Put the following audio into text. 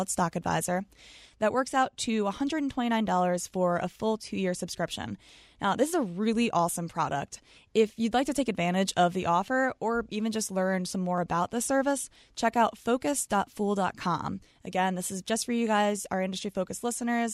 Stock Advisor, that works out to $129 for a full two year subscription. Now, this is a really awesome product. If you'd like to take advantage of the offer or even just learn some more about the service, check out focus.fool.com. Again, this is just for you guys, our industry focused listeners.